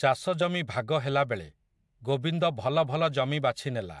ଚାଷଜମି ଭାଗ ହେଲାବେଳେ, ଗୋବିନ୍ଦ ଭଲ ଭଲ ଜମି ବାଛିନେଲା ।